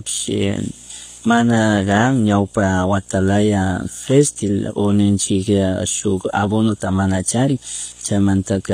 mana gan ñawpa watalaya fertil o ninchik shuk abonota mana charik chaymantaka